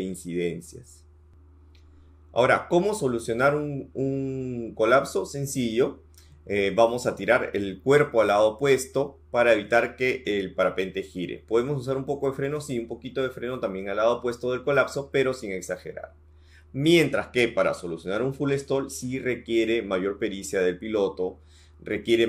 incidencias. Ahora, ¿cómo solucionar un, colapso? Sencillo. Eh, vamos a tirar el cuerpo al lado opuesto para evitar que el parapente gire. Podemos usar un poco de freno, sí, un poquito de freno también al lado opuesto del colapso, pero sin exagerar. Mientras que para solucionar un full stall sí requiere mayor pericia del piloto, requiere